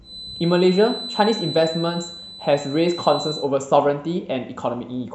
in Malaysia Chinese investments has raised concerns over sovereignty and economic